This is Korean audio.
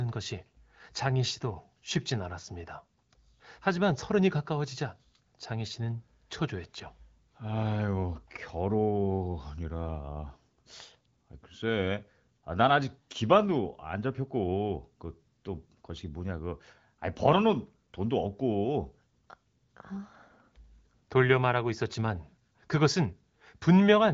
것이 장희 씨도 쉽진 않았습니다. 하지만 서른이 가까워지자 장희 씨는 초조했죠. 아유, 결혼이라. 글쎄, 아, 난 아직 기반도 안 잡혔고, 그, 또, 거시기 뭐냐, 그, 아니, 벌어놓은 돈도 없고. 아. 돌려 말하고 있었지만 그것은 분명한